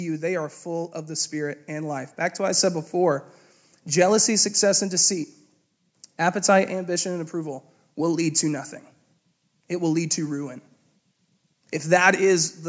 you, they are full of the spirit and life. Back to what I said before jealousy, success, and deceit, appetite, ambition, and approval will lead to nothing. It will lead to ruin. If that is the,